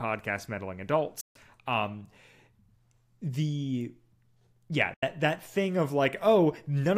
podcast meddling adults. Um, the yeah, that that thing of like, oh, none